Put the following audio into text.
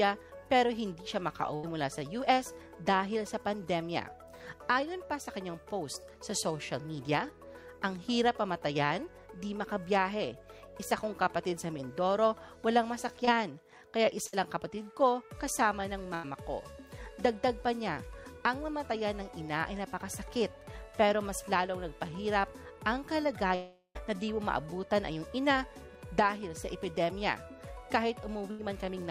pero hindi siya makauwi mula sa US dahil sa pandemya. Ayon pa sa kanyang post sa social media, ang hirap pamatayan, di makabiyahe. Isa kong kapatid sa Mindoro, walang masakyan. Kaya isa lang kapatid ko kasama ng mama ko. Dagdag pa niya, ang mamatayan ng ina ay napakasakit pero mas lalong nagpahirap ang kalagayan na di mo maabutan ang iyong ina dahil sa epidemya. Kahit umuwi man kaming